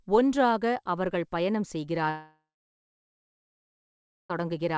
ஒன்றாக, அவர்கள் பயணம் செய்கிறார்கள், தொடங்குகிறார்.